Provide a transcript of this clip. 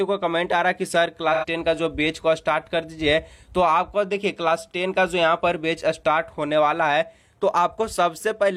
को कमेंट आ रहा है कि सर क्लास टेन का जो बेच को स्टार्ट कर दीजिए तो आपको देखिए क्लास टेन का जो यहाँ पर बेच स्टार्ट होने वाला है तो आपको सबसे पहले